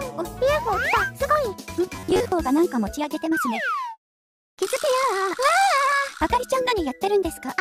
ーお、UFO 来たすごいん ?UFO がなんか持ち上げてますね。気づけやーあかりちゃん何やってるんですかあ